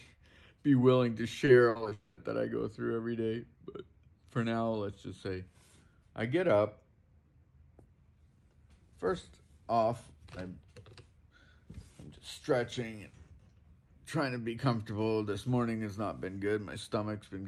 be willing to share all the that I go through every day. But for now, let's just say I get up. First off, I'm, I'm just stretching and trying to be comfortable. This morning has not been good. My stomach's been